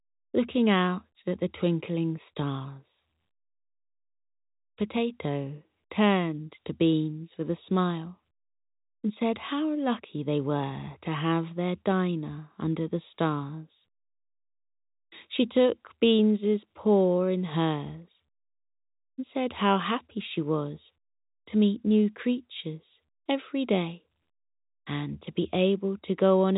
looking out at the twinkling stars. Potato turned to Beans with a smile and said how lucky they were to have their diner under the stars. She took Beans's paw in hers and said how happy she was to meet new creatures every day and to be able to go on